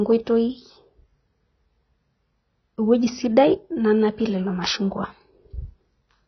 enkoitoi, ewueji sidai nanpie lelo mashungua,